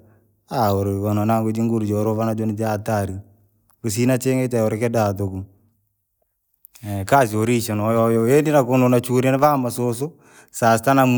uligonajinguvu jorovanajo ni jahatari. Kusina chingi cha urikidaa tuku, kazi yorisha noyoyo hadi nakunu nachuri navaa masusu, saa sita